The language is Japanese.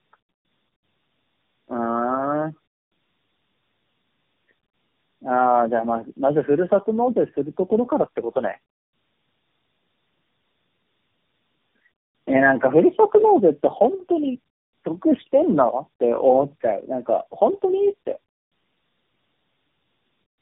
あーあー、じゃあまず、まずふるさと納税するところからってことね。えーなんかふるさと納税って本当に得してんのって思っちゃう。なんか、本当にって。